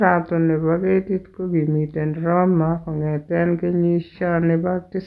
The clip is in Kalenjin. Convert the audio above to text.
nebo ketiit kokimiten Roma kong'eteen kenyisya nebo tisap